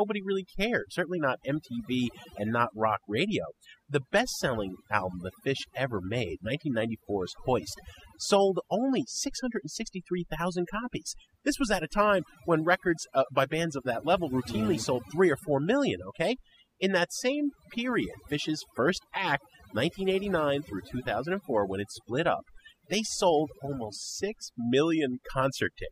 nobody really cared, certainly not MTV and not rock radio. The best selling album that Phish ever made, 1994's Hoist, sold only 663,000 copies. This was at a time when records uh, by bands of that level routinely mm. sold three or four million, okay? In that same period, Phish's first album fact, 1989 through 2004, when it split up, they sold almost 6 million concert